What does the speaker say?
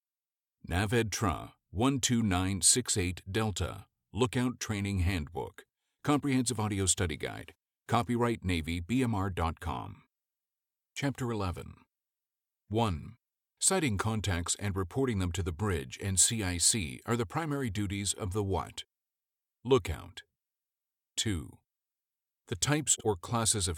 NAVEDTRA 12968 Delta Lookout Training Handbook Comprehensive Audio Study Guide Copyright Navy BMR.com Chapter 11 1. Sighting contacts and reporting them to the bridge and CIC are the primary duties of the what? Lookout. 2. The types or classes of